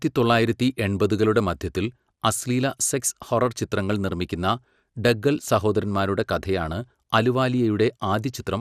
തൊള്ളായിരത്തി എൺപതുകളുടെ മധ്യത്തിൽ അശ്ലീല സെക്സ് ഹൊറർ ചിത്രങ്ങൾ നിർമ്മിക്കുന്ന ഡഗ്ഗൽ സഹോദരന്മാരുടെ കഥയാണ് അലുവാലിയയുടെ ആദ്യ ചിത്രം